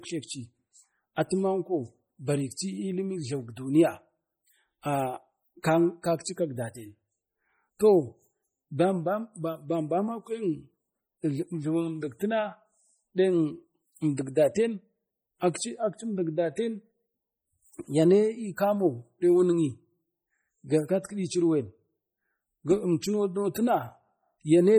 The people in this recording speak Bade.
yarou atimanko barikci 'ilimik jlawuk duniya kakci kak daten, toh bam-bam kwekci jluwuk əmdik tina nen əmdak daten yane kamo ne wunii gatatkideci irwen, imchuno nautu na yane